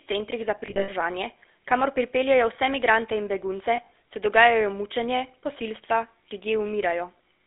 centrih za pridržanje, kamor pripeljejo vse migrante in begunce, se dogajajo mučenje, posilstva, ljudje umirajo.